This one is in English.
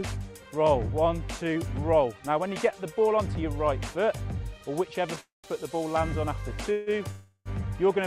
roll, one, two, roll. Now when you get the ball onto your right foot, or whichever foot the ball lands on after two, you're gonna